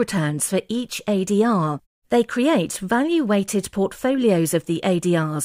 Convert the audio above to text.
returns for each ADR they create value weighted portfolios of the ADRs